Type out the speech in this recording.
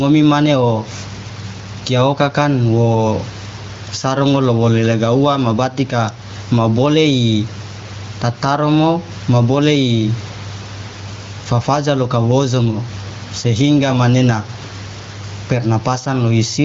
ngomi mane o okia oka kan wo sarongo lo wo lelega uwa ma bati ka ma bole i tataromo ma bole i fafaja lo kawo ojomo sehingga manena pernapasan lo